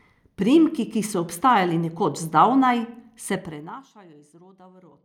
Priimki, ki so obstajali nekoč zdavnaj, se prenašajo iz roda v